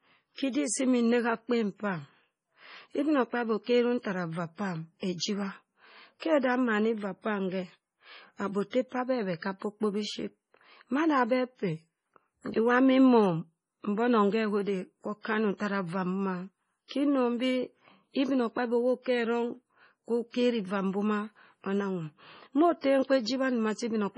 Ha idik simi inne ha akpen pam. Obinokpabi okerim tara ivaa pam ejibha. Khẹ dam mmani ivaa pam ghẹ, aba atte p'abẹ bẹ ka pa okpo bishit. Mada bẹ apey, iwa mmi mom be onẹng khẹ hode kwa okanim tara ivaa m'boma khi nnong bii ibinokpabi owop khẹ ẹrong, kwo okeri ivaa mbo ma anangum mo otem woma kwa ejibha ndoma cha ibinokpabi